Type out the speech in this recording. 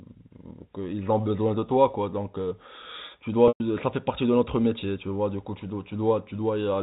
que Ils ont besoin de toi, quoi. Donc, euh, tu dois, tu, ça fait partie de notre métier, tu vois. Du coup, tu dois, tu dois, tu dois y